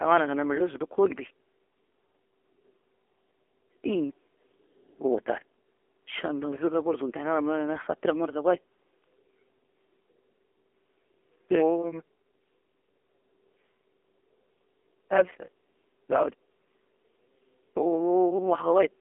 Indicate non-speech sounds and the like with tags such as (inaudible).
hayiwana ginna mire ru zundu kôoli bêi (unintelligible) ina mura bur fatira marawahid (unintelligible) ini ara